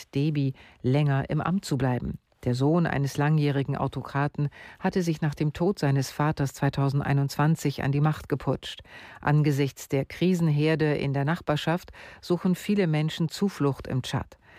Debi länger im Amt zu bleiben. Der Sohn eines langjährigen Autokraten hatte sich nach dem Tod seines Vaters 2021 an die Macht geputscht. Angesichts der Krisenherde in der Nachbarschaft suchen viele Menschen Zuflucht im Tschad.